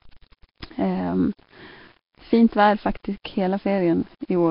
Fint vær faktisk hele ferien i år.